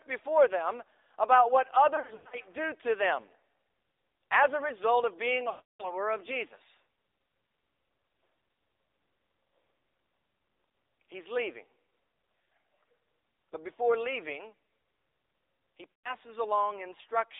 before them about what others might do to them as a result of being a follower of Jesus. He's leaving. But before leaving, he passes along instructions